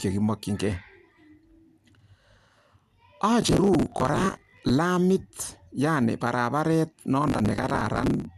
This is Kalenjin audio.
chekimokchingei. Acheru kora lamit yani barabaret nono nekararan